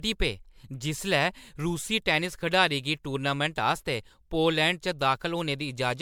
फटी पे जिसलै रूसी टैनिस खडारी गी टूर्नामैंट आस्तै पोलैंड च दाखल होने दी